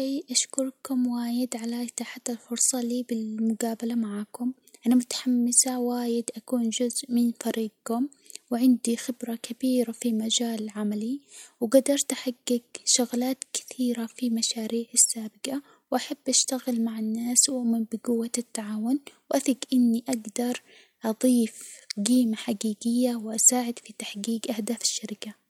شيء أشكركم وايد على إتاحة الفرصة لي بالمجابلة معاكم، أنا متحمسة وايد أكون جزء من طريجكم، وعندي خبرة كبيرة في مجال عملي، وجدرت أحجج شغلات كثيرة في مشاريعي السابجة، وأحب أشتغل مع الناس وأؤمن بجوة التعاون، وأثج إني أجدر أضيف جيمة حجيجية وأساعد في تحجيج أهداف الشركة.